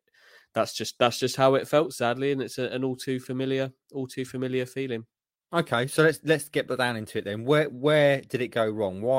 that's just that's just how it felt, sadly, and it's a, an all too familiar, all too familiar feeling. Okay, so let's let's get down into it then. Where where did it go wrong? Why